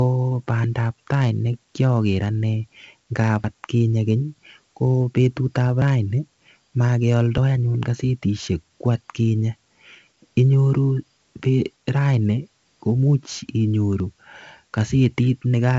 kobandab tai nekiager anne ngab atkinye keny ko betut ab raini mokeoldo anyun kasetisiek ku atkinye. Inyoru raini komuch inyoru kasetit ne